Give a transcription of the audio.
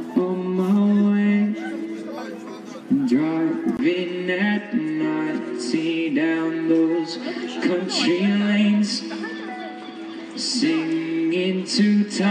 on my way Driving at night See down those country lanes Sing into